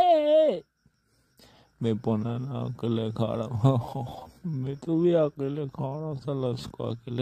मैं पोना ना अकेले खा रहा हूँ मैं तो भी अकेले खा रहा था उसको अकेले